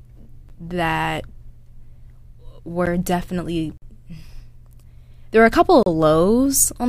that were definitely there were a couple of lows on